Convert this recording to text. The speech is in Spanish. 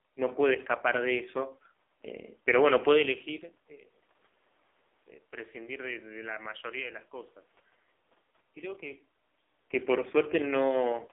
no puede escapar de eso, eh, pero bueno, puede elegir eh, eh, prescindir de, de la mayoría de las cosas. Creo que que por suerte no,